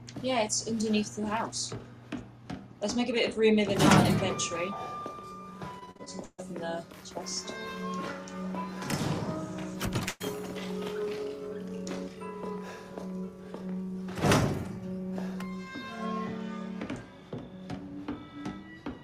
Yeah, it's underneath the house. Let's make a bit of room in our inventory. Put some stuff in the chest.